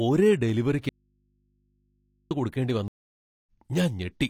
ഒരേ ഡെലിവറിക്ക് കൊടുക്കേണ്ടി വന്നപ്പോ ഞാൻ ഞെട്ടി.